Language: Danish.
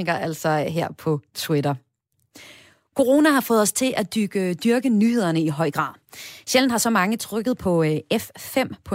altså her på Twitter. Corona har fået os til at dykke, dyrke nyhederne i høj grad. Sjældent har så mange trykket på øh, F5 på